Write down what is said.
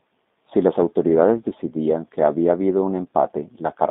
Si las autoridades decidían que había habido un empate, la carrera